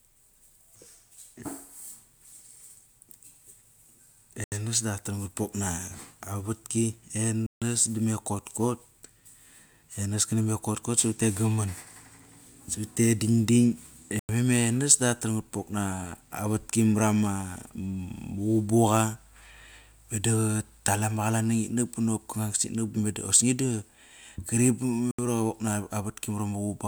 Enas da qatram qatpok naa vatki. Enas ba me kotkot. Enas kana me kotkot savate gaman. Savat e dan dan. E veme enas da qat tram qat pok naa avatki marama qubuqa Meda qa tal ama qalan nang itnak ba nokop kangang sitnak bo me da osni da qari ba mar va qa wok naa vatki mara ma qubuqa.